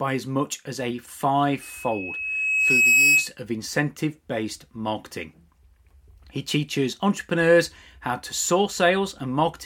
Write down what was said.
by as much as a fivefold through the use of incentive based marketing. He teaches entrepreneurs how to source sales and marketing